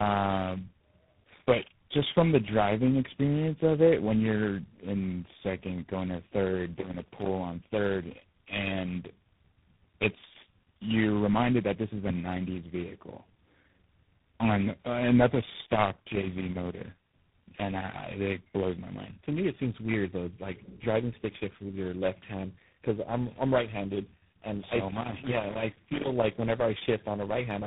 Uh, but just from the driving experience of it, when you're in second, going to third, doing a pull on third, and it's you're reminded that this is a 90s vehicle on uh, and that's a stock JZ motor and I, I, it blows my mind to me it seems weird though like driving stick shift with your left hand because i'm i'm right-handed and so I, am i yeah and i feel like whenever i shift on a right hand